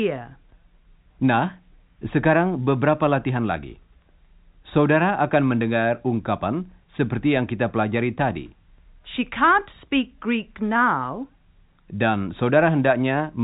year. Nah, sekarang beberapa latihan lagi. Saudara akan mendengar ungkapan seperti yang kita pelajari tadi. She can't speak Greek now dan saudara hendaknya